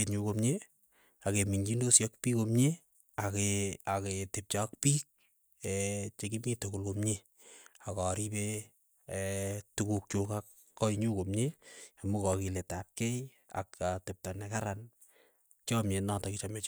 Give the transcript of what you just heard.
nyu komie, ak kemenyngidosi ak piik komie akee akee tepche ak piik chekimii tukul komie, ak aripeeee tukuk chuk ak koi nyu komie, amu kakilet ap kei ak atepto ne karan, chomyet notok ichame